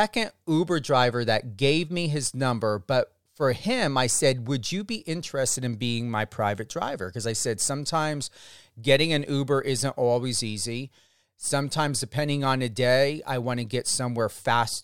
second Uber driver that gave me his number, but for him, I said, Would you be interested in being my private driver? Because I said, Sometimes getting an Uber isn't always easy. Sometimes, depending on the day, I want to get somewhere faster.